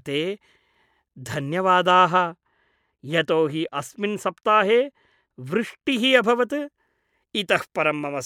धन्यवादाः । यतो हि अस्मिन् सप्ताहे वृष्टिः अभवत्। इतःपरं मम